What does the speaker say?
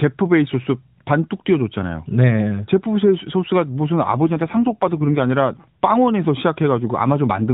제프 베이소스 반뚝 띄워줬잖아요. 네. 제프 소스가 무슨 아버지한테 상속받아 그런 게 아니라 빵원에서 시작해가지고 아마존 만든